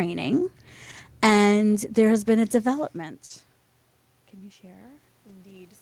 training, and there has been a development. Can you share? Indeed. So,